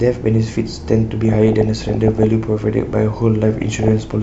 death benefits tend to be higher than the surrender value provided by A whole life insurance